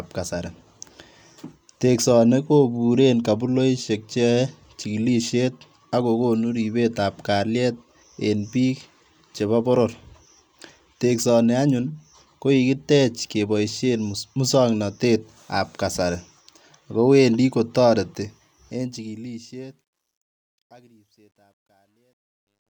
kasari tesksoni koburen kobuloisiek cheyoe chikilisiet akokonu ripetab kaliet en bik chebo boror teksoni anyun kokikitech keboisien musoknotetab kasari akowendi kotoreti en chikilisiet ak ripsetab kaliet en